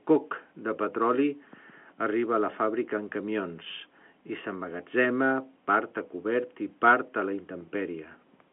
coc de petroli arriba a la fàbrica en camions i s'emmagatzema part a cobert i part a la intempèrie.